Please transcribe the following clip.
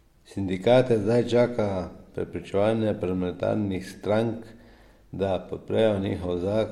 Sindikate zdaj čaka prepričevanje parlamentarnih strank, da podprejo njihov